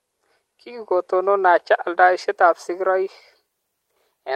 Kkikotonon Niger aldaisietab sigiroik